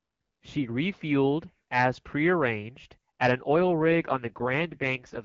She refueled, as prearranged, at an oil rig on the Grand Banks of